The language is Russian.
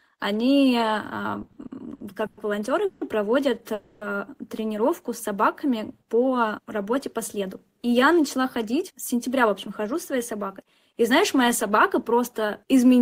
они а, как волонтеры проводят э, тренировку с собаками по работе по следу. И я начала ходить, с сентября, в общем, хожу с своей собакой. И знаешь, моя собака просто изменилась,